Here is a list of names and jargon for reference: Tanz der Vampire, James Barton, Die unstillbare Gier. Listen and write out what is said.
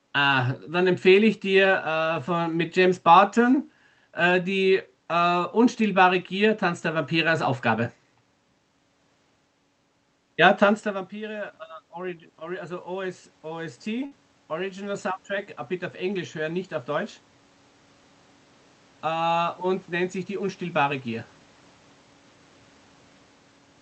ah, dann empfehle ich dir äh, von, mit James Barton äh, die äh, unstillbare Gier, Tanz der Vampire als Aufgabe. Ja, Tanz der Vampire, äh, Ori, Ori, also OS, OST, Original Soundtrack, äh, bitte auf Englisch hören, nicht auf Deutsch, äh, und nennt sich die unstillbare Gier.